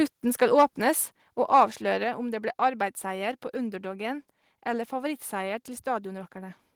Konvolutten skal åpnes, og avsløre om det ble arbeidsseier på underdogen, eller favorittseier til stadionrockerne.